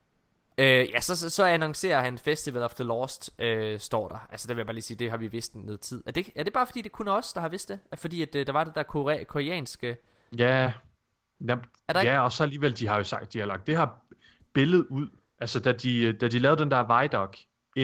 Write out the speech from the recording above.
Øh, ja, så, så, så annoncerer han Festival of the Lost, øh, står der. Altså, det vil jeg bare lige sige, det har vi vidst noget tid. Er det, er det bare fordi, det kun os, der har vidst det? Er fordi, at øh, der var det der kore- koreanske... Ja, ja, er der ja ikke? og så alligevel, de har jo sagt, de har lagt det her billede ud. Altså, da de, øh, da de lavede den der Vidoc,